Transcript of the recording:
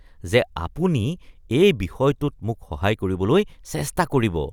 যে আপুনি এই বিষয়টোত মোক সহায় কৰিবলৈ চেষ্টা কৰিব